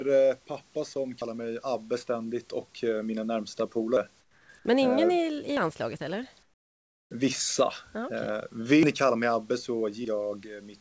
eh, pappa som kallar mig Abbe ständigt och eh, mina närmsta polare. Men ingen eh, i, i landslaget eller? Vissa. Ah, okay. Eh, vill ni kalla mig Abbe så ger jag eh, mitt